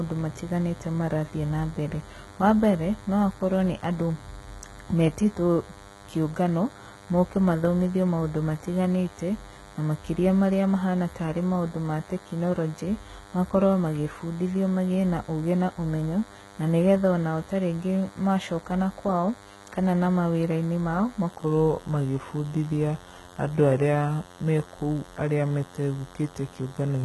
maũndũ matiganĩte marathiĩ nambere, wambere no akorwo nĩ andũ metĩtwo kĩũngano, moke mathomithio maũndũ matiganĩte, na makĩria marĩa mahana tarĩ maũndũ ma tekinoronjĩ, makorwo magĩbundithio magĩe na ũgĩ na ũmenyo, na nĩgetha onao tarĩngĩ macoka nakwao kana na mawĩra-inĩ mao, makorwo magĩbundithia andũ arĩa me kũu arĩa mategũkĩte kĩũngano-inĩ